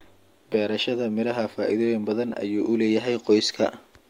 Beerashada miraha faa'iidooyin badan ayay u leedahay qoyska.